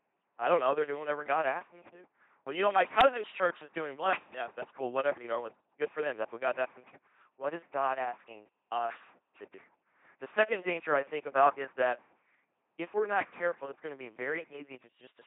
I don't know. They're doing whatever God asked them to do. Well, you know, my cousin's church is doing blank. Yeah, that's cool, whatever. You know, good for them. That's what God's asking them to do. What is God asking us to do? The second danger I think about is that if we're not careful, it's going to be very easy to just